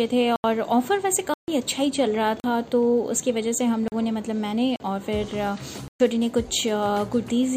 थे और ऑफ़र वैसे काफ़ी अच्छा ही चल रहा था तो उसकी वजह से हम लोगों ने मतलब मैंने और फिर छोटी ने कुछ कुर्तीज़